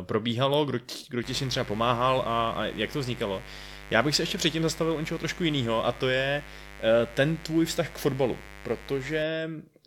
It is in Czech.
probíhalo, kdo, kdo ti s tím třeba pomáhal a, a jak to vznikalo. Já bych se ještě předtím zastavil u něčeho trošku jiného a to je eh, ten tvůj vztah k fotbalu, protože